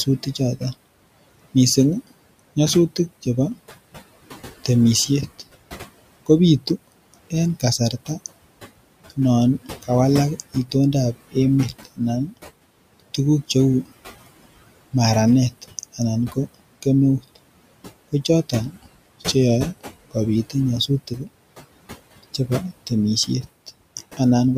nyasutichoto mising nyasutik chebo temisiet kobitu en kasarta non kawalak itondap emet anan tuguk cheu maranet anan ko kemeut ko choton Che yaei kobit nyasutik chebo temisiet anan